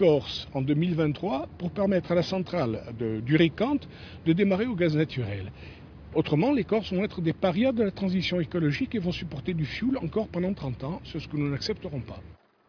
Corse en 2023 pour permettre à la centrale de, du de démarrer au gaz naturel. Autrement, les Corses vont être des parias de la transition écologique et vont supporter du fioul encore pendant 30 ans, ce que nous n'accepterons pas.